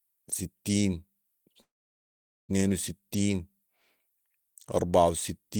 ستين ، اتنين وستين ، اربعه وستين